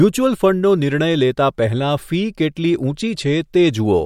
Mutual ફંડનો નિર્ણય લેતા પહેલાં ફી કેટલી ઊંચી છે તે જુઓ.